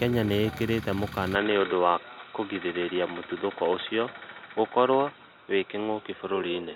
Kenya nĩĩkĩrĩte mũkana nĩũndũ wa kũgĩrĩrĩrĩa mũtũthũko ũcĩo gũkorwo wĩ kĩng'ũkĩ bũrũrĩnĩ